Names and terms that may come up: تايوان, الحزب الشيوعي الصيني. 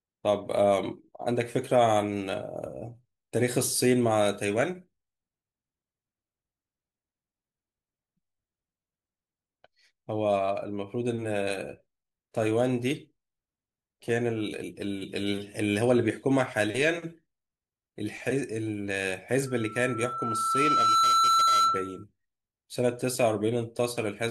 طب آم، عندك فكرة عن آه، تاريخ الصين مع تايوان هو المفروض إن آه، تايوان دي كان ال ال ال ال اللي هو اللي بيحكمها حاليا الحز الحزب اللي كان بيحكم الصين قبل سنة 49 سنة 49 انتصر الحزب